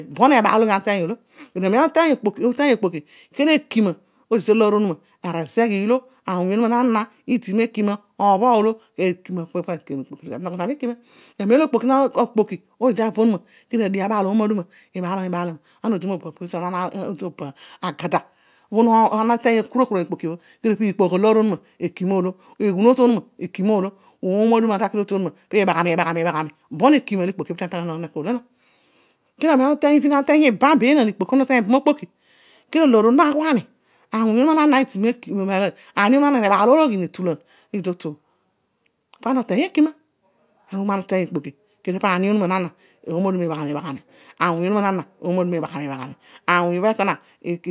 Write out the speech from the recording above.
But ibha ana uteiy okpoki bho ekima odi talōor onuma awuy onuma ighua ni, arazegh iilo, obho ōolo amem lo okpoki odi tavo onuma ka dio abaal o ana odini naagbaraghu, agada ōbho ana nakura kura mikpoki ō kedio ekima ōolo, eghunotu onuma ekina oolo, ōoma aduma oobaghami oobaghami. Ana bho uteiy ibam benaan kedio ana ughua ni, awuny onuma ighua ni, ani onuma na nogho mebaalo loghi netulan totu pana oteiy ekima ōoma aduma iibaghami iibaghami,